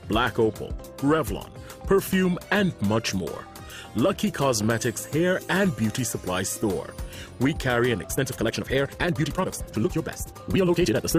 Black Opal, Revlon, perfume, and much more. Lucky Cosmetics Hair and Beauty Supply Store. We carry an extensive collection of hair and beauty products to look your best. We are located at the Circus